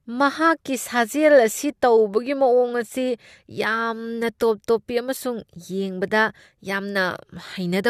ꯃꯍꯥꯛꯀꯤ ꯁꯥꯖꯦꯜ ꯑꯁꯤ ꯇꯧꯕꯒꯤ ꯃꯑꯣꯡ ꯑꯁꯤ ꯌꯥꯝꯅ ꯇꯣꯞ ꯇꯣꯞꯄꯤ ꯑꯃꯁꯨꯡ ꯌꯦꯡꯕꯗ ꯌꯥꯝꯅ ꯍꯩꯅꯗꯕ